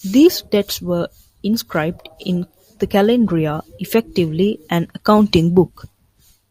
These debts were inscribed in the "kalendaria", effectively an accounting book.